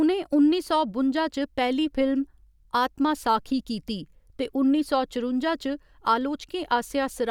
उ'नें उन्नी सौ बुंजा च पैह्‌ली फिल्म आत्मासाखी कीती ते उन्नी सौ चरुंजा च आलोचकें आसेआ सराही